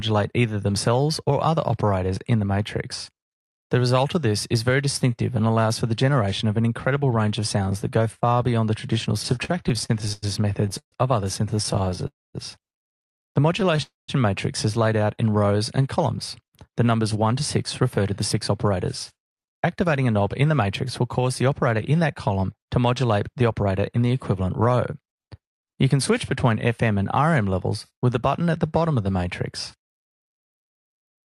modulate either themselves or other operators in the matrix. The result of this is very distinctive and allows for the generation of an incredible range of sounds that go far beyond the traditional subtractive synthesis methods of other synthesizers. The modulation matrix is laid out in rows and columns. The numbers 1 to 6 refer to the six operators. Activating a knob in the matrix will cause the operator in that column to modulate the operator in the equivalent row. You can switch between FM and RM levels with the button at the bottom of the matrix.